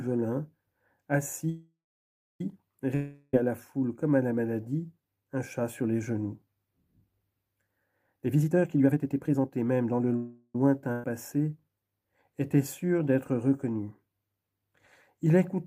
Huvelin, assis, résigné à la foule comme à la maladie, un chat sur les genoux. Les visiteurs qui lui avaient été présentés même dans le lointain passé était sûr d'être reconnu. Il écoutait